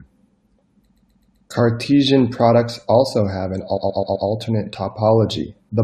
Cartesian products also have an alternate topology, the